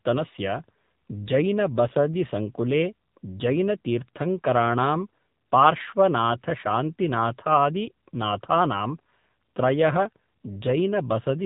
जैनबसदिसङ्कुले जैनतीर्थङ्कराणां पार्श्वनाथशान्तिनाथादिनाथानां त्रयः जैनबसदिविशेषाः